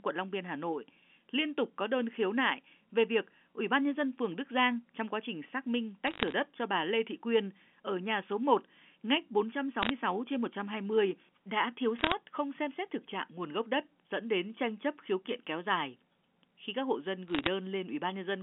quận Long Biên, Hà Nội liên tục có đơn khiếu nại về việc Ủy ban nhân dân phường Đức Giang trong quá trình xác minh tách thửa đất cho bà Lê Thị Quyên ở nhà số 1, ngách 466 trên 120 đã thiếu sót không xem xét thực trạng nguồn gốc đất dẫn đến tranh chấp khiếu kiện kéo dài. Khi các hộ dân gửi đơn lên Ủy ban nhân dân